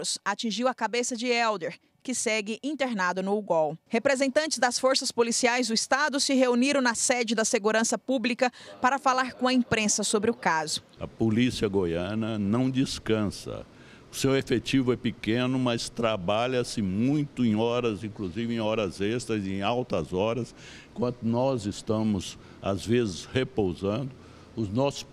atingiu a cabeça de Elder, que segue internado no UGOL. Representantes das forças policiais do estado se reuniram na sede da Segurança Pública para falar com a imprensa sobre o caso. A polícia goiana não descansa. O seu efetivo é pequeno, mas trabalha-se muito em horas, inclusive em horas extras, em altas horas. Enquanto nós estamos, às vezes, repousando, os nossos